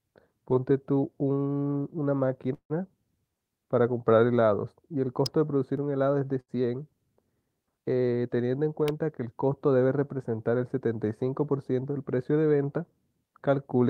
Ponte tú un- una máquina para comprar helados y el costo de producir un helado es de 100, eh, teniendo en cuenta que el costo debe representar el 75% del precio de venta, calcule